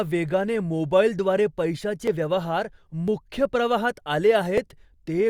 वेगाने मोबाईलद्वारे पैशाचे व्यवहार मुख्य प्रवाहात आले आहेत, ते